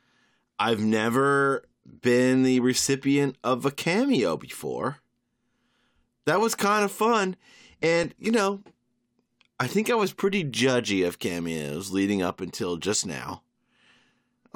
I've never been the recipient of a cameo before. That was kind of fun. And, you know, I think I was pretty judgy of cameos leading up until just now. I